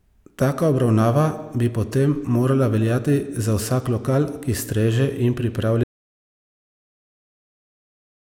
Taka obravnava bi potem morala veljati za vsak lokal, ki streže in pripravlja